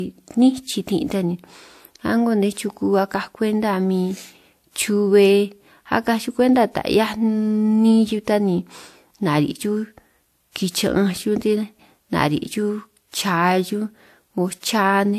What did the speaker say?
'nín chitin' tan ni, a'ngo nej chuku akaj kwenta min chubbe akaj chuj kwenta taj 'hiaj nni chuj ta ni, nari' chuj kichi'ñanj chuj nari' chuj cha chuj 'ngo cha